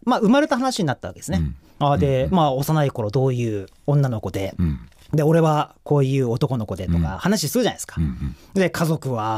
まあ、生まれた話になったわけですね。うん、あで、まあ、幼い頃どういう女の子で、で俺はこういう男の子でとか話するじゃないですか。うんうん、で家族は